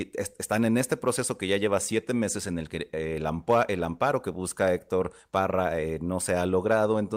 están en este proceso que ya lleva siete meses en el que eh, el, amparo que busca Héctor Parra no se ha logrado.